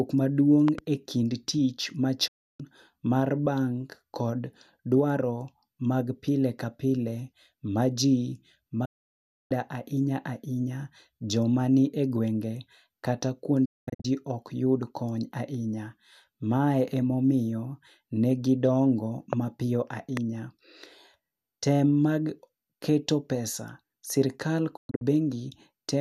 maduong' e kin tich machon mar bank kod dwaro mag pile ka pile ma ji ma ahinya ahinya jo mani e gwenge ge kata ku ma ji ok yud kony ahinya. Mae e ma omiyo ne gi dongo ma piyo ahinya .Tem mag keto pesa sirkal kod bengi